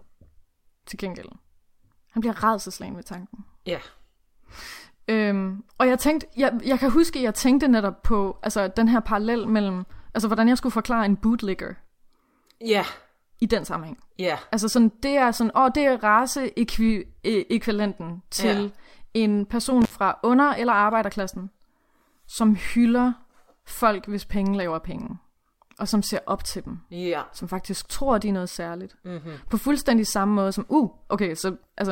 til gengæld, han bliver redselslagen ved tanken. Ja. Yeah. Øhm, og jeg tænkte, jeg, jeg kan huske, at jeg tænkte netop på altså, den her parallel mellem, altså hvordan jeg skulle forklare en bootlegger. Ja. Yeah. I den sammenhæng. Ja. Yeah. Altså sådan, det er sådan, åh, det er e, ekvivalenten til yeah. en person fra under- eller arbejderklassen, som hylder folk, hvis penge laver penge, og som ser op til dem. Ja. Som faktisk tror, at de er noget særligt. Mm-hmm. På fuldstændig samme måde som, uh, okay, så altså,